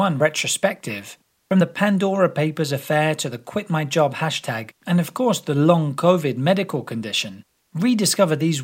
retrospective. From the Pandora Papers affair to the Quit My Job hashtag, and of course the long COVID medical condition, rediscover these